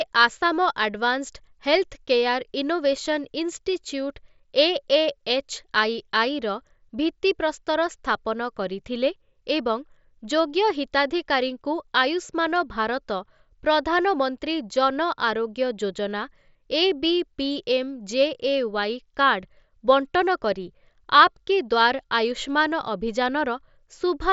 Assam advanced health care innovation institute ଏଏଏଚ୍ଆଇଆଇର ଭିତ୍ତିପ୍ରସ୍ତର ସ୍ଥାପନ କରିଥିଲେ ଏବଂ ଯୋଗ୍ୟ ହିତାଧିକାରୀଙ୍କୁ Ayushman Bharat Pradhan Mantri Jan Arogya Yojana AB PMJAY card ବଣ୍ଟନ କରି ଆପ୍‌କେ ଦ୍ୱାର ଆୟୁଷ୍ମାନ ଅଭିଯାନର